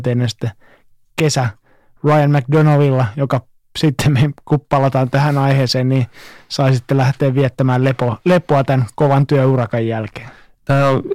sitten kesä Ryan McDonovilla, joka sitten me kuppalataan tähän aiheeseen, niin sai sitten lähteä viettämään lepo, lepoa tämän kovan työurakan jälkeen. Tämä on